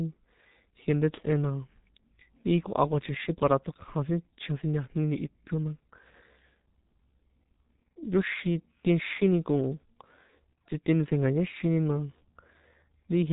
gente tsꞌen na í koha kjuachaxin para tsokjan sin chjasintajni ntihi chro na, yóxin tienxini ko tsiteni tsjenka̱yáxini, na ri